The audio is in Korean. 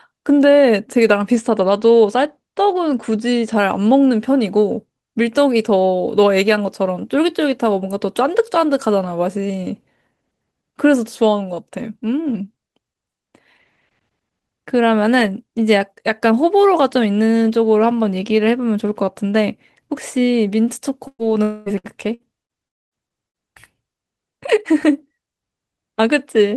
근데 되게 나랑 비슷하다. 나도 쌀떡은 굳이 잘 안 먹는 편이고, 밀떡이 더, 너 얘기한 것처럼 쫄깃쫄깃하고 뭔가 더 쫀득쫀득하잖아, 맛이. 그래서 더 좋아하는 것 같아. 음. 그러면은, 이제 약, 약간 호불호가 좀 있는 쪽으로 한번 얘기를 해보면 좋을 것 같은데, 혹시 민트 초코는 생각해? 아, 그치?